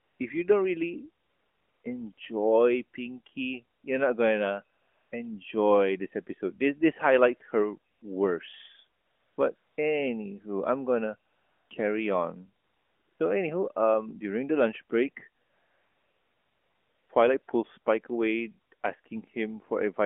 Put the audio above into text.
if you don't really enjoy Pinkie, you're not gonna enjoy this episode. This this highlights her worse. But anywho, I'm gonna carry on. So anywho, um during the lunch break, Twilight pulls Spike away, asking him for advice